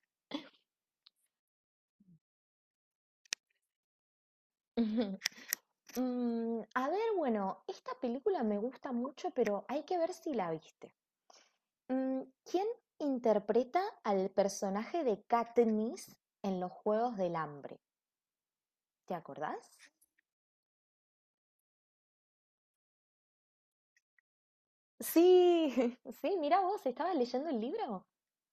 Mm, a ver, bueno, esta película me gusta mucho, pero hay que ver si la viste. Mm, ¿quién interpreta al personaje de Katniss en los Juegos del Hambre? ¿Te acordás? Sí, sí, mira vos, estabas leyendo el libro.